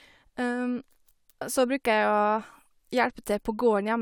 Så bruker jeg å hjelpe til på gården